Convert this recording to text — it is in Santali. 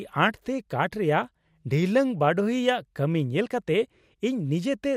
ᱟᱸᱴ ᱛᱮ ᱠᱟᱴᱷ ᱨᱮᱭᱟᱜ ᱰᱷᱤᱭᱞᱟᱹᱝ ᱵᱟᱰᱚᱦᱤ ᱭᱟᱜ ᱠᱟᱹᱢᱤ ᱧᱮᱞ ᱠᱟᱛᱮ ᱤᱧ ᱱᱤᱡᱮᱛᱮ